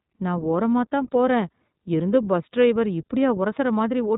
நான் ஓரமா தான் போறேன், இருந்தும் பஸ் டிரைவர் இப்படியா உரசற மாதிரி